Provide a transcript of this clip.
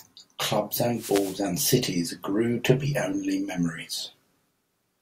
Clubs and balls and cities grew to be only memories.